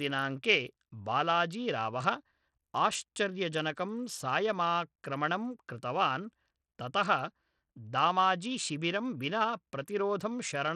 एप्रिल्दिनाङ्के, बालाजीरावः आश्चर्यजनकं सायमाक्रमणं कृतवान्, ततः दामाजीशिबिरं विना प्रतिरोधं शरणम्